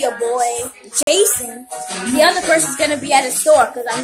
a boy, Jason. The other person is going to be at a store, because I'm